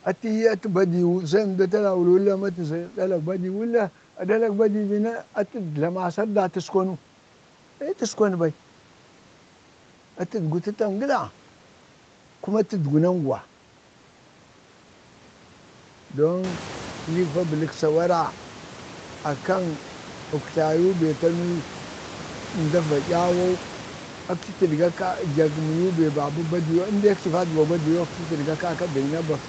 atiyii atə badiiwu za nda ɗaulu wunla za atiyi atazga ɗalak badii bena atu tlama asar da atəskwanu acetuskwanu ɓai. atədgu tətaŋgka kuma atədgu nanguwa, don nii va bələk sawara akan uktlayuu bee tanu nda va ɗyawau, akci jan miiwu be, biya indai akci vadgwak badii ni, akci tadga kaka daŋ nabi akci